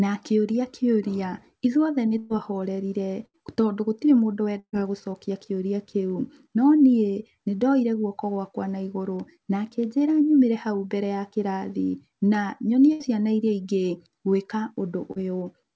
na akĩũria kĩũria. Ithuothe nĩtwahorerire, tondũ gũtirĩ mũndũ wendaga gũcokia kĩũria kĩu. Noniĩ nĩndoire guoko gwakwa naigũrũ na akĩnjĩra nyumĩre hau mbere ya kĩrathi, na nyonie ciana iria ingĩ gwĩka ũndũ ũyũ.